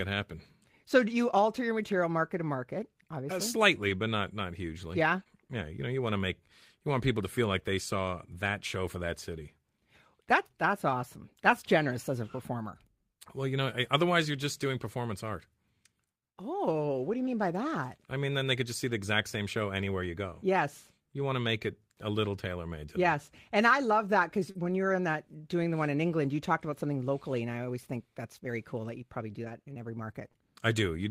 it happen. So, do you alter your material market to market? Obviously, uh, slightly, but not not hugely. Yeah. Yeah, you know, you want to make you want people to feel like they saw that show for that city. That that's awesome. That's generous as a performer. Well, you know, otherwise you're just doing performance art. Oh, what do you mean by that? I mean, then they could just see the exact same show anywhere you go. Yes. You want to make it a little tailor made to Yes. Them. And I love that because when you are in that doing the one in England, you talked about something locally, and I always think that's very cool that you probably do that in every market. I do. You